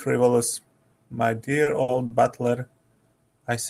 frivolous, my dear old butler," I